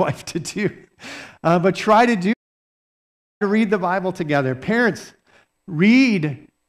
wife to do, uh, but try to do to read the Bible together. Parents, read